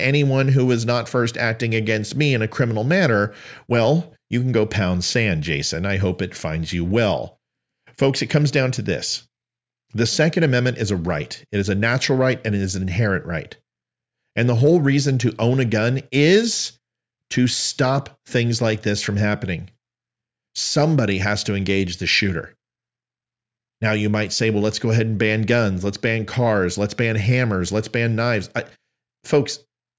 anyone who was not first acting against me in a criminal manner, well, you can go pound sand, Jason. I hope it finds you well. Folks, it comes down to this the Second Amendment is a right, it is a natural right, and it is an inherent right. And the whole reason to own a gun is to stop things like this from happening. Somebody has to engage the shooter. Now, you might say, well, let's go ahead and ban guns, let's ban cars, let's ban hammers, let's ban knives. I, folks,